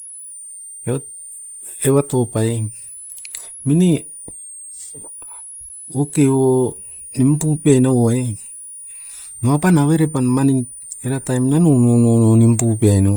Eva top ai, mine ok o nimpupe nu'ai nanga pan avere pan mani era taim na no-no-no-no nimpu peai no,